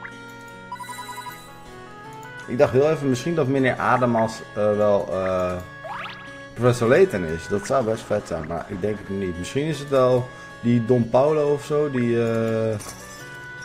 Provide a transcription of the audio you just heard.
Ik dacht heel even misschien dat meneer Adamas eh, wel eh, professor Layton is. Dat zou best vet zijn, maar ik denk het niet. Misschien is het wel die Don Paulo of zo, die... eh.